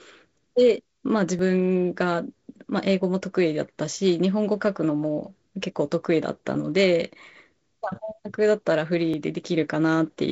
で、まあ自分が、まあ英語も得意だったし、日本語書くのも結構得意だったので、訳だったらフリーでできるかなってい